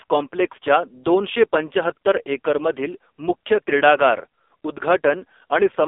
कॉम्प्लेक्सच्या दोनशे पंचाहत्तर एकरमधील मुख्य क्रिडागार, उद्घाटन आणि